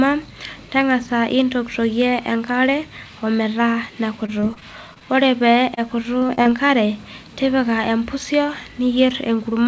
tang'asa intokitokie enkare ometaa nekutuu, ore pee ekutu enkare tipika empusio niiyerr enkurrumwa